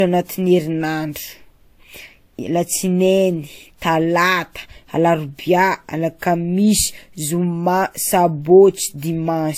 agnatin'ny erinandro: alatsinainy, talata, alarobià, alakamisy, zoma, sabôtsy, dimansy.